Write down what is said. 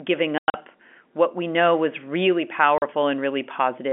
giving up what we know was really powerful and really positive